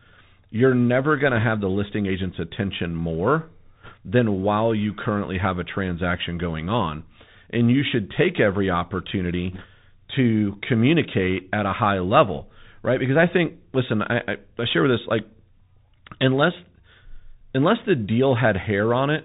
you're never going to have the listing agent's attention more than while you currently have a transaction going on and you should take every opportunity to communicate at a high level right because i think listen i, I, I share this like unless unless the deal had hair on it,